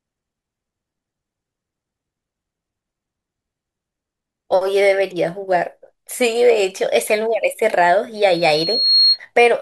Oye, debería jugar. Sí, de hecho, es en lugares cerrados y hay aire, pero